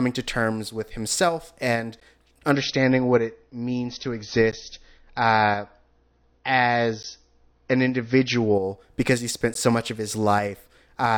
to terms with himself and understanding what it means to exist uh, as an individual because he spent so much of his life uh,